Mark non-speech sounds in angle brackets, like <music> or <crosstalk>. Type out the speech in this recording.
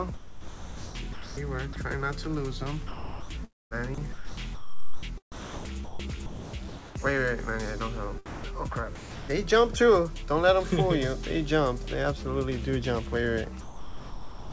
You can see we're trying not to lose them. Manny. Wait, wait, Manny, I don't have them yet. Oh crap, they jump too. Don't let them fool you. <laughs> They jump, they absolutely do jump. Wait, wait.